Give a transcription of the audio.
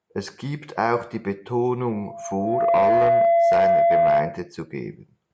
Es gibt auch die Betonung, vor allem seiner Gemeinde zu geben.